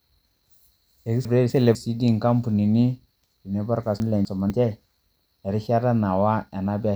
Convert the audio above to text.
erishata naywa ena